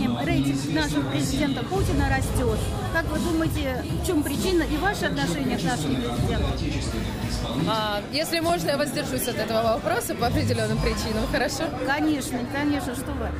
рейтинг нашего президента Путина растет. Как вы думаете, в чем причина и ваше отношение к нашему президенту? А, если можно, я воздержусь от этого вопроса по определенным причинам, хорошо? Конечно, конечно, что вы.